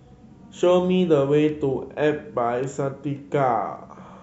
show me the way to By Santika